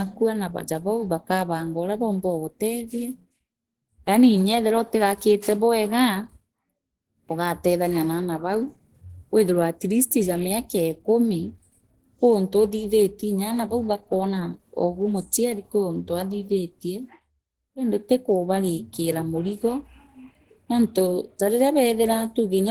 aaku aana ja jabau bakaabanga uria boombagutethia yaani nyethira utiakite bweega buugatethenia naana bau wiithirwe atleast jea miaka ekumi kwi untu uthithitie nyaana bau bakwona oobu muchari kwi into uthithitie indi ti ka barikira murigo noontujariria beethira tuge